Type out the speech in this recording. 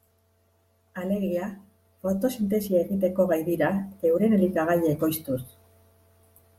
Alegia, fotosintesia egiteko gai dira, euren elikagaia ekoiztuz.